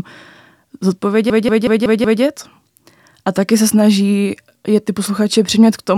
zodpovědět a taky se snaží je ty posluchače přimět k tomu,